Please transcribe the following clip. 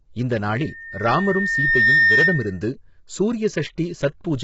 இந்த நாளில் ராமரும் சீதையும் விரதமிருந்து சூர்ய சஷ்டி சத்